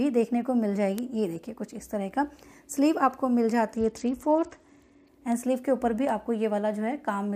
भी देखने को मिल जाएगी ये देखिए कुछ इस तरह का स्लीव आपको मिल जाती है थ्री फोर्थ एंड स्लीव के ऊपर भी आपको ये वाला जो है काम